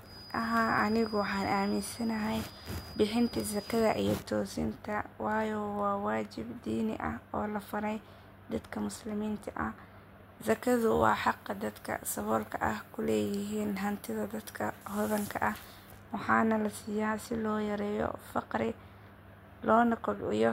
Haa anigu waxaan aaminsanahay bixinta zakada iyo toosinta waayo waa waajib diin ah oo la faray dadka muslimiinta ah. Zakadu waa xaqa dadka saboolka ah ku leeyihiin hantida dadka hodanka ah waxaana la siiyaa si loo yareeyo faqri loona kobciyo